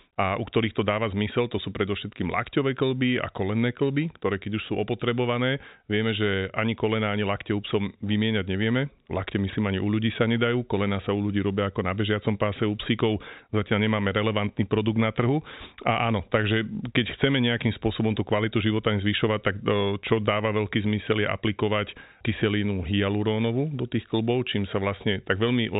a u ktorých to dáva zmysel, to sú predovšetkým lakťové klby a kolenné klby, ktoré keď už sú opotrebované, vieme, že ani kolena, ani lakte u psom vymieňať nevieme. Lakte myslím ani u ľudí sa nedajú, kolena sa u ľudí robia ako na bežiacom páse u psíkov, zatiaľ nemáme relevantný produkt na trhu. A áno, takže keď chceme nejakým spôsobom tú kvalitu života zvyšovať, tak eh, čo dáva veľký zmysel je aplikovať kyselinu hyalurónovú do tých klbov, čím sa vlastne tak veľmi